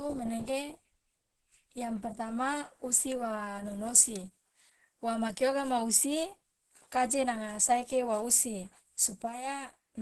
menege yang pertama usi wa nonu osi wa make oka ma usi kaje nanga saeke wa usi supaya